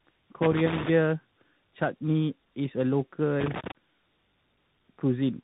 Coriander Chutney is a local cuisine